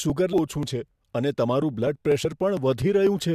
Sugar ઓછું છે, અને તમારું બ્લડ પ્રેશર પણ વધી રહ્યું છે.